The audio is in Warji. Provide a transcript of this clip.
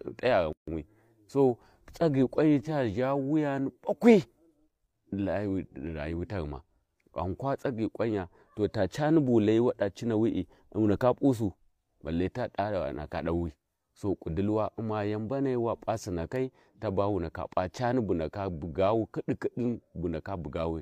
ghanwi So tsagyi Kwayi ca zha wuyawi ɓakwi di rayuwi taghuma ghan kwa tsagiyi ƙwanya to ta cani buwu wu layi wada cinawi’I wi’I wu ndaka p’usu bale to dava a nda dauwi to ƙuddili mbanai wa p’a Sinnaki to wu daka p’a cani kidikidiu wa p’a